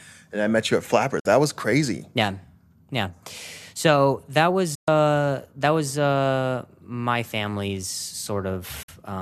and I met you at Flappers. That was crazy. Yeah, yeah. So that was uh, that was uh, my family's sort of